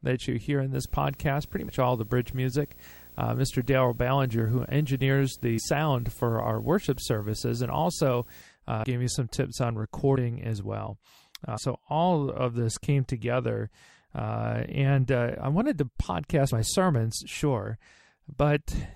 that you hear in this podcast, pretty much all the bridge music. Uh, Mr. Daryl Ballinger, who engineers the sound for our worship services and also gave me some tips on recording as well. so, all of this came together. and I wanted to podcast my sermons, sure but